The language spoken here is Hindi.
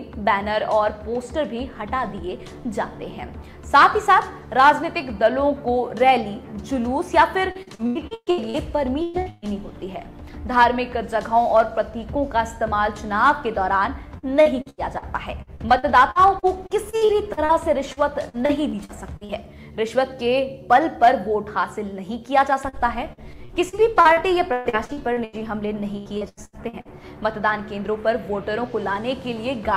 बैनर और पोस्टर भी हटा दिए जाते हैं साथ ही साथ राजनीतिक दलों को रैली जुलूस या फिर मीटिंग के लिए परमिशन लेनी होती है धार्मिक जगहों और प्रतीकों का इस्तेमाल चुनाव के दौरान नहीं किया जाता है मतदाताओं को किसी भी तरह से रिश्वत नहीं दी जा सकती है रिश्वत के बल पर वोट हासिल नहीं किया जा सकता है किसी भी पार्टी या प्रत्याशी पर निजी हमले नहीं किए जा सकते हैं मतदान केंद्रों पर वोटरों को लाने के लिए